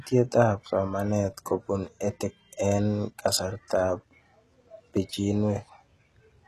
ab somanet kopun Ed Tech eng' kasarta ab pichinwek